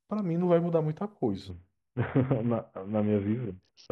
pra mim não vai mudar muita coisa na, na minha vivência, sabe?